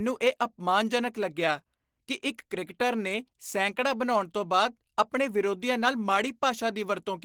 ਇਹ ਅਪਮਾਨਜਨਕ ਲੱਗਿਆ ਕਿ ਇੱਕ ਕ੍ਰਿਕਟਰ ਨੇ ਸੈਂਕੜਾ ਬਣਾਉਣ ਤੋਂ ਬਾਅਦ ਆਪਣੇ ਵਿਰੋਧੀਆਂ ਨਾਲ ਮਾੜੀ ਭਾਸ਼ਾ ਦੀ ਵਰਤੋਂ